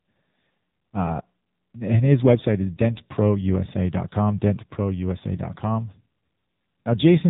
uh, and his website is dentprousa.com, dentprousa.com. Now, Jason's,